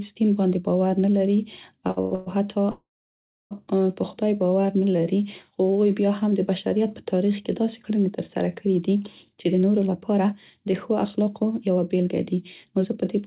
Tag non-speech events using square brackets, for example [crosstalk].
دین باندې باور نه لري او حتی په خدای باور نه لري [hesitation] خو هغوی بیا هم د بشریت په تاریخ کې داسې کړنې تر سره کړې دي چې د نورو لپاره د ښو اخلاقو یوه بیلګه دي نو زه په دې